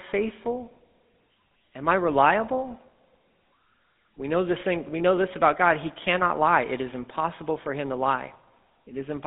faithful? Am I reliable? We know this thing, we know this about God. He cannot lie. It is impossible for him to lie. It is